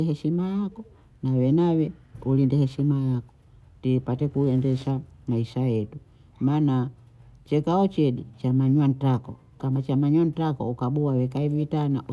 heshima yakwe na we nawe ulinde heshima yako tiipate kuendesha Maisha yetu maana cheka wa chedi cha manyua ntako kama cha manyua ntako ukabohe nkae vitana